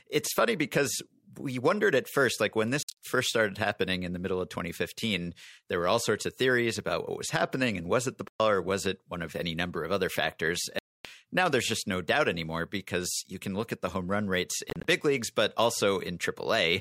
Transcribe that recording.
it's funny because we wondered at first, like when this first started happening in the middle of 2015, there were all sorts of theories about what was happening and was it the ball or was it one of any number of other factors? And now there's just no doubt anymore because you can look at the home run rates in the big leagues, but also in AAA.